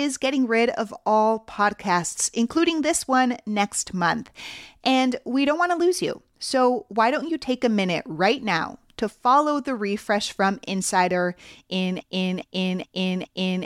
is getting rid of all podcasts, including this one next month. And we don't want to lose you. So why don't you take a minute right now to follow the refresh from Insider in Spotify,